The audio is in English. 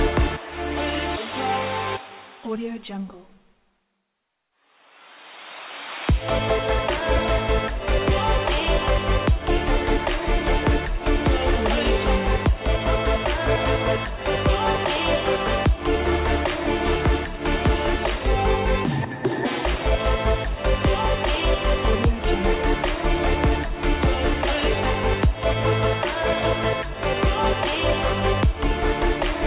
Audio Jungle.